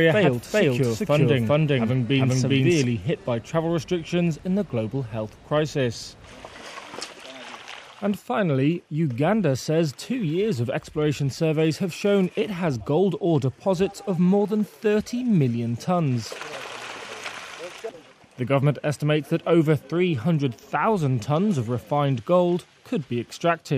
had failed to secure funding, having been severely hit by travel restrictions in the global health crisis. And finally, Uganda says two years of exploration surveys have shown it has gold ore deposits of more than 30 million tonnes. The government estimates that over 300,000 tonnes of refined gold could be extracted.